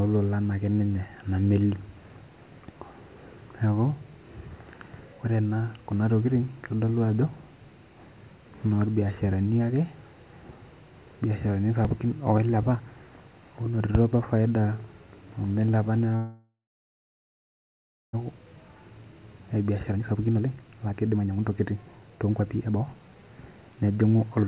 enoololan akeninye ena meli niaku ore ena kuna tokiting kitodolu ajo enoorbiasharani ake enorbiasharani sapukin oilepa onotito apa faida omilepa neeku irbiasharani sapukin oleng laa kidim ainyiang'u intokiting tonkuapi eboo nejing'u